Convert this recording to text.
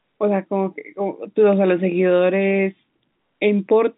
o sea, como que, como- tú- o sea, los seguidores importan